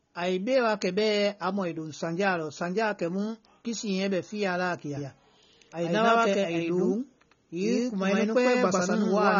ai bee wa kɛ bɛɛ amu ai lɔ sanjáa lɔ, sanjá mu kisiɛ bɛ fiyaa láa kiya. Ai na wa ai loŋ, hiŋi kumae mu kpɛɛ gbasa nu mu waa anu